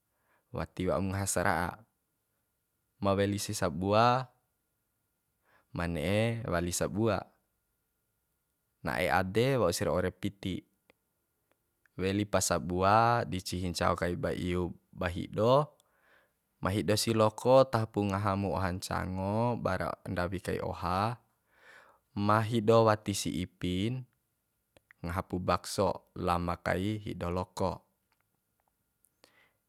Wati wa'u mu ngaha sara'a ma weli si sabua ma ne'e wali sabua na'e ade waus ra ore piti weli pa sabua di ncihi ncao kai ba iu ba hido ma hido si loko taho pu ngaha mu oha ncango bara ndawi kai oha ma hido wati si ipin ngaha pu bakso lama kai hido loko